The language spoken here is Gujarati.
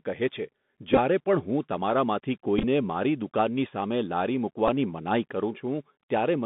કહે છે, જ્યારે પણ હું તમારામાંથી કોઈને મારી દુકાનની સામે લારી મૂકવાની મનાઈ કરું છું, ત્યારે